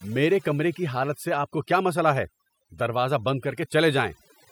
میرے کمرے کی حالت سے آپ کو کیا مسئلہ ہے؟ دروازہ بند کر کے چلے جائیں۔